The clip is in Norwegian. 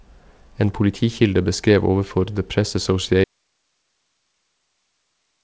En politikilde beskrev overfor The Press Association